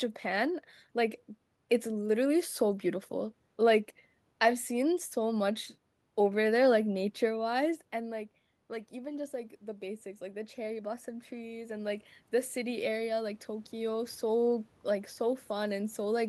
Japan, like it's literally so beautiful. Like I've seen so much over there like nature-wise and like like even just like the basics like the cherry blossom trees and like the city area like Tokyo so like so fun and so like